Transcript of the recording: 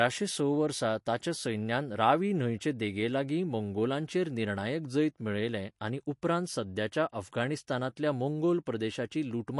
तेराशें स वर्सा ताच्या सैन्यान रावी न्हंयचे देगेलागीं मंगोलांचेर निर्णायक जैत मेळयलें आनी उपरांत सद्याच्या अफगाणिस्तानांतल्या मंगोल प्रदेशांची लुटमार